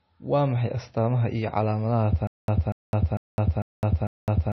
Waa maxay astamaha iyo calaamadaha